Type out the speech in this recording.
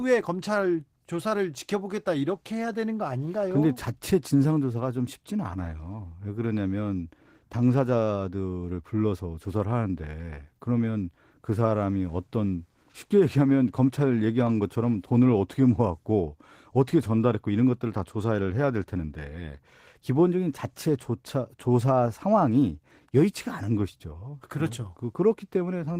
검찰 조사를 지켜보겠다 이렇게 해야 되는 거 아닌가요? 근데 자체 진상조사가 좀 쉽지는 않아요. 왜 그러냐면 당사자들을 불러서 조사를 하는데 그러면 그 사람이 어떤 쉽게 얘기하면 검찰 얘기한 것처럼 돈을 어떻게 모았고 어떻게 전달했고 이런 것들을 다 조사를 해야 될 텐데 기본적인 자체 조차, 조사 상황이 여의치가 않은 것이죠. 그렇죠. 그, 그렇기 때문에 상당히